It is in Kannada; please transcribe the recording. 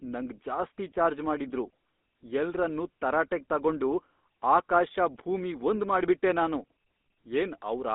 ನಂಗ್ ಜಾಸ್ತಿ ಚಾರ್ಜ್ ಮಾಡಿದ್ರು. ಎಲ್ರನ್ನೂ ತರಾಟೆಗ್ ತಗೊಂಡು ಆಕಾಶ ಭೂಮಿ ಒಂದ್ ಮಾಡ್ಬಿಟ್ಟೆ ನಾನು! ಏನ್